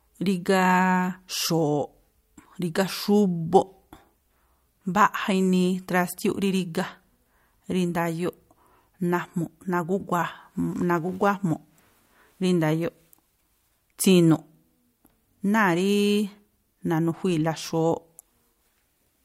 ríga̱ xo̱wo̱ꞌ, rígá xúbóꞌ, mbaꞌja inii trástiúꞌ rí rígá, rí ndayóꞌ, najmu̱ꞌ nagúguájmu̱ꞌ rí ndayóꞌ, tsi̱nu̱ꞌ náa̱ rí na̱nu̱juíi̱la xúwóꞌ,